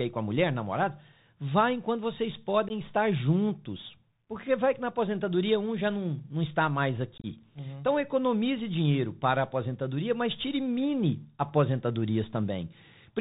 ir com a mulher, namorados, vai enquanto vocês podem estar juntos. Porque vai que na aposentadoria um já não, não está mais aqui. Uhum. Então economize dinheiro para a aposentadoria, mas tire mini aposentadorias também.